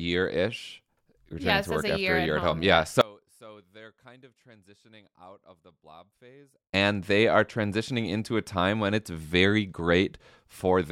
year ish returning yeah, to work a after year a year at home. home. Yeah. So so they're kind of transitioning out of the blob phase and they are transitioning into a time when it's very great for